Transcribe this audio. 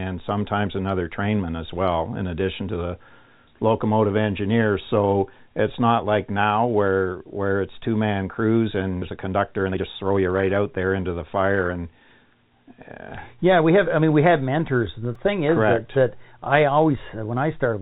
and sometimes another trainman as well, in addition to the locomotive engineer. So it's not like now where where it's two man crews and as a conductor and they just throw you right out there into the fire and yeah. yeah, we have. I mean, we had mentors. The thing is that, that I always, when I started,